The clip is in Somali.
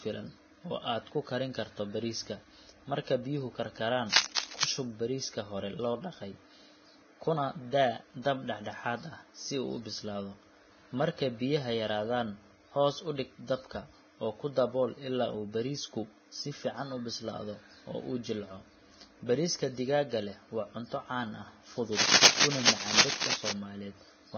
filan oo aad ku karin karto bariiska. Marka biyuhu karkaraan, ku shub bariiska hore loo dhaqay, kuna daa dab dhexdhexaad ah si uu u bislaado. Marka biyihii yaraadaan, hoos u dhig dabka oo ku dabool ilaa uu bariisku si fiican u bislaado oo uu jilco. Bariiska digaagga leh waa cunto caan ah, fudud, una macaan dadka Soomaaliyeed,